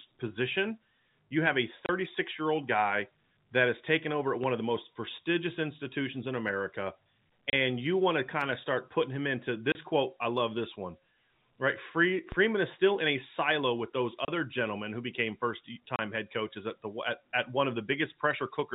position. You have a 36 year old guy that has taken over at one of the most prestigious institutions in America, and you want to kind of start putting him into this quote. I love this one right? Free, Freeman is still in a silo with those other gentlemen who became first-time head coaches at the at, at, one of the biggest pressure cookers